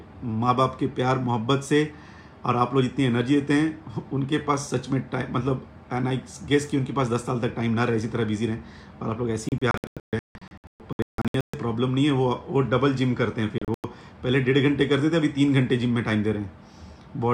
माँ बाप के प्यार मोहब्बत से और आप लोग जितनी एनर्जी देते हैं उनके पास सच में टाइम मतलब एन आई गेस कि उनके पास दस साल तक टाइम ना रहे इसी तरह बिजी रहें और आप लोग ऐसे ही प्यार करते रहें तो परेशानियाँ से प्रॉब्लम नहीं है वो वो डबल जिम करते हैं फिर वो पहले डेढ़ घंटे करते थे अभी तीन घंटे जिम में टाइम दे रहे हैं